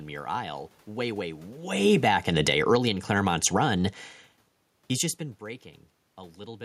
Muir Isle, way, way, way back in the day, early in Claremont's run, he's just been breaking a little